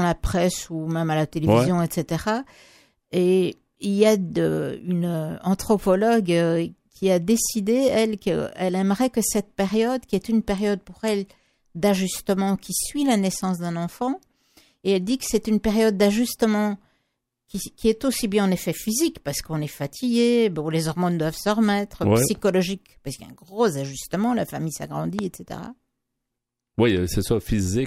la presse ou même à la télévision, etc. Et il y a une anthropologue euh, qui a décidé, elle, qu'elle aimerait que cette période, qui est une période pour elle d'ajustement qui suit la naissance d'un enfant, et elle dit que c'est une période d'ajustement qui, est aussi bien en effet physique, parce qu'on est fatigué, bon, les hormones doivent se remettre, psychologique, parce qu'il y a un gros ajustement, la famille s'agrandit, etc. Oui, euh, c'est ça, physique,